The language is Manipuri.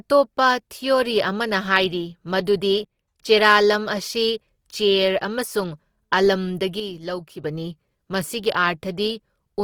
ꯑꯇꯣꯞꯄ ꯊꯤꯑꯣꯔꯤ ꯑꯃꯅ ꯍꯥꯏꯔꯤ ꯃꯗꯨꯗꯤ ꯆꯦꯔꯥꯂꯝ ꯑꯁꯤ ꯆꯦꯔ ꯑꯃꯁꯨꯡ ꯑꯂꯝꯗꯒꯤ ꯂꯧꯈꯤꯕꯅꯤ, ꯃꯁꯤꯒꯤ ꯑꯔꯊꯗꯤ